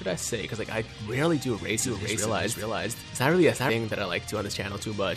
should I say? Because like I rarely do races. I just realized it's not really a thing that I like to on this channel too much.